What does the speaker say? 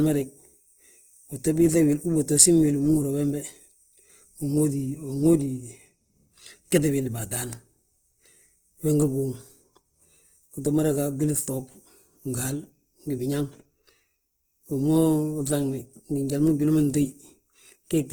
ma reg, uu tto biiŧa wi. Uben uu tto siim wil wi ma húri yaa wembe, win ŋóodi, win ŋóodi bjeti biindi ma ataan, we nge guuŋ. Uu tti mada ga a gwili gŧoog ngi hal ngi biñaŋ, wi ma uŧagni ngi jali ma gwili ma ntéyi, gee